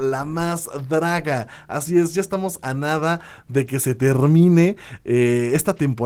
La Más Draga. Así es, ya estamos a nada de que se termine eh, esta temporada